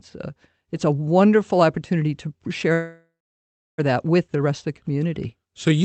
it's a it's a wonderful opportunity to share that with the rest of the community. So you